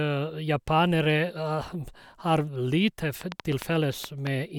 Japanere har lite fe til felles med